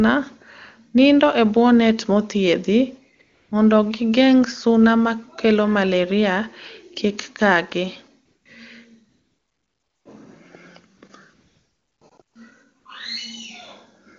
nindo e bwo net mothiedhi mondo gingeng' suna makelo malaria kik kagi